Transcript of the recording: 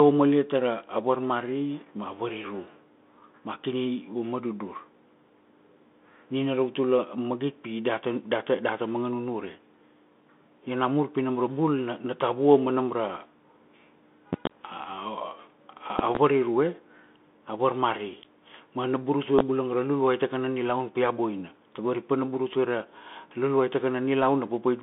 tau tara, a varmari ma a variru. Ma kini, vama dudur. Nina rautula magit pi data data data manga nunure. Io namur pi nam ra bul na, na tavua ma nam ra, a,a variru e? A varmari. Ma na burutue bulanga ra Luluai takana nilaun, pi a boina. Tago ari pana burutue ra, a Luluai takana nilaun, na papait